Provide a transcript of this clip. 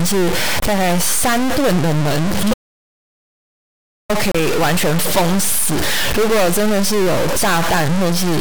是大概三吨的门，就后可以完全封死。如果真的是有炸弹或是